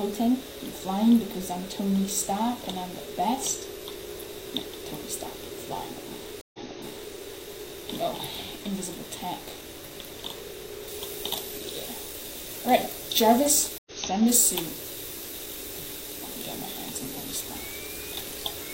floating and flying because I'm Tony Stark and I'm the best. No, Tony Stark is flying. No, invisible tech. Yeah. Alright, Jarvis, send the suit.